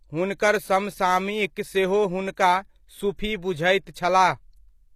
हुनकर समसामयिक सेहो हुनका सूफी बुझैत छलाह।